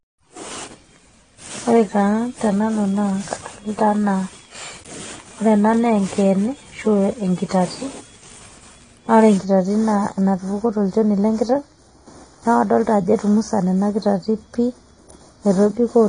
Ore taa tenanu naa, intana. Ore ena naa enkeene, enkitati. Na ore enkitati na enatupukuo tolchoni lenkiteng'. Na kadolta ajo etumusana ena kitati pi, etobiko